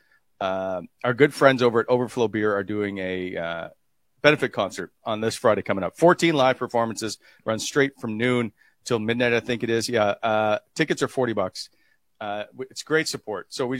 uh, our good friends over at Overflow Beer are doing a uh, benefit concert on this Friday coming up. 14 live performances, run straight from noon till midnight, I think it is. Yeah, uh, tickets are forty bucks. Uh, it's great support. So we